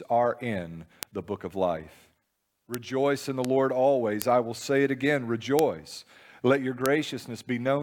are in the book of life. Rejoice in the Lord always. I will say it again rejoice. Let your graciousness be known